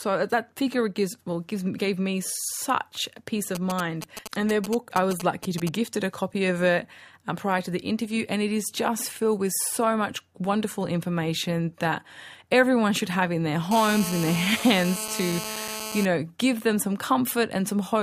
So that figure gives well gives gave me such peace of mind. And their book, I was lucky to be gifted a copy of it um, prior to the interview, and it is just filled with so much wonderful information that everyone should have in their homes and in their hands to, you know, give them some comfort and some hope